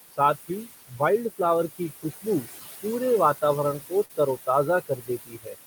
साथ ही वाइल्डफ़्लावर की खुशबू पूरे वातावरण को तरोताजा कर देती है।